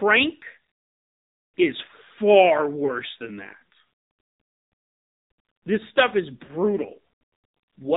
Tranq is far worse than that. This stuff is brutal. What